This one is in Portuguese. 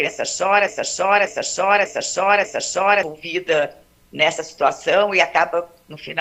criança chora, envolvida nessa situação e acaba, no final,